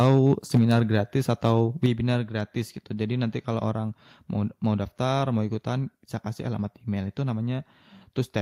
atau seminar gratis atau webinar gratis gitu. Jadi nanti kalau orang mau mau daftar, mau ikutan, bisa kasih alamat email. Itu namanya two step